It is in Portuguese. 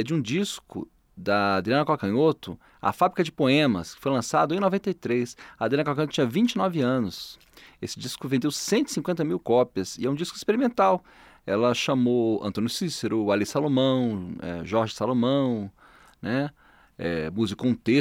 de um disco da Adriana Calcanhoto, A Fábrica de Poemas, que foi lançado em 93. A Adriana Calcanhoto tinha 29 anos. Esse disco vendeu 150 mil cópias e é um disco experimental ela chamou Antônio Cícero, Ali Salomão, é, Jorge Salomão, né? É, música um texto